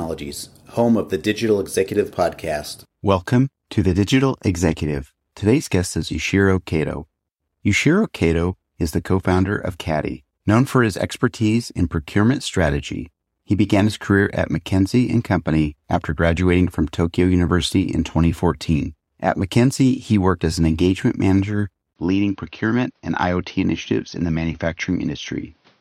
Technologies, home of the Digital Executive Podcast. Welcome to the Digital Executive. Today's guest is Yushiro Kato. Yushiro Kato is the co founder of CADDi, known for his expertise in procurement strategy. He began his career at McKinsey and Company after graduating from Tokyo University in 2014. At McKinsey, he worked as an engagement manager, leading procurement and IoT initiatives in the manufacturing industry.